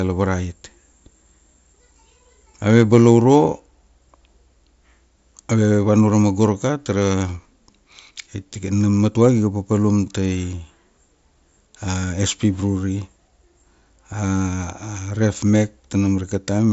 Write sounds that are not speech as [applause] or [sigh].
varait. Ave bolo uro, ave vana urama Goroka tara taitikana matuagu iga papalum tai [hesitation] SP Brury, [hesitation] ref mek ta nam raika taim